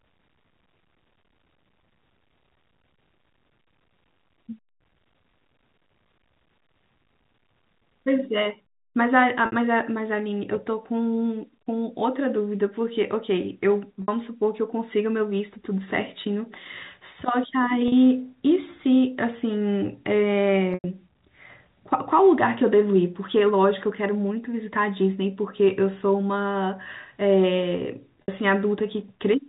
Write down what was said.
Pois é. Mas, a, a- mas, a, mas, Aline, eu tô com, com outra dúvida, porque, ok, eu, vamos supor que eu consiga o meu visto tudo certinho, só que aí, e se, assim, é, Qual, qual lugar que eu devo ir? Porque, lógico, eu quero muito visitar a Disney, porque eu sou uma, é, assim, adulta que